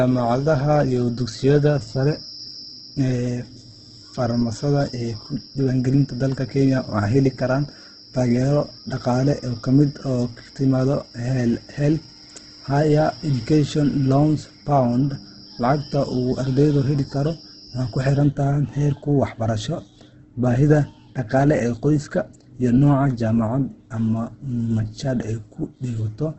jaamacadaha iyo dugsiyada sare ee farsamada ee ka diiwaangashan dalka Kenya waxay heli karaan taageero dhaqaale oo ka timaadda HELB Higher Education Loans Board. Lacagta uu ardaygu heli karo waxay ku xiran tahay heerka waxbarasho, baahida dhaqaale ee qoyska, iyo nooca jaamacad ama machad ee uu dhigto